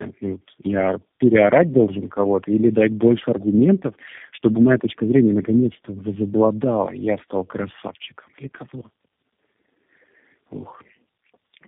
ли? Ну, вот я переорать должен кого-то или дать больше аргументов, чтобы моя точка зрения наконец-то возобладала, я стал красавчиком. Или кого? Ух.